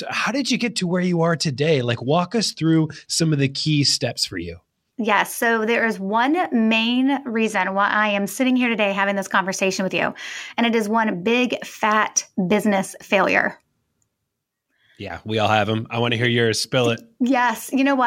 How did you get to where you are today? Like, walk us through some of the key steps for you. Yes. So there is one main reason why I am sitting here today having this conversation with you, and it is one big fat business failure. Yeah, we all have them. I want to hear yours. Spill it. Yes. You know